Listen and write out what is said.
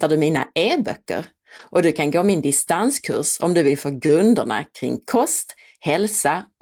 du mina e-böcker och du kan gå min distanskurs om du vill få grunderna kring kost, hälsa